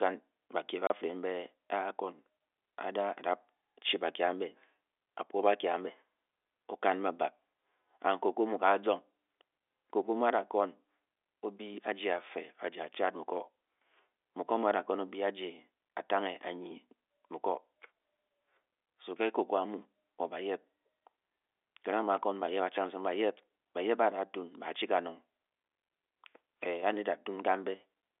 bakye batere mbe a'da kwan a'da' bwo bakye a'me okom ba'bap and cocoa mu ka azung. cocoa mu'da' kwon obiyi ajé anyéé mu ko mu aje atomge. mu ko' so ke' cocoa a'uu or bayep ba' nyde atuu ka' mbé